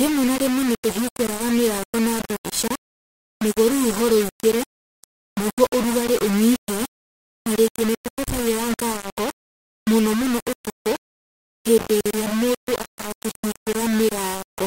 Rĩmwe na rĩmwe nĩtũhingũraga mĩrango na ndirica, nĩguo rũhuho rũingĩre, naguo ũrugarĩ ũnyihe, na rĩngĩ nĩtũhũthagĩra ngango, mũno mũno ũtukũ, hĩndĩ ĩrĩa mũndũ atangĩhingũra mĩrango.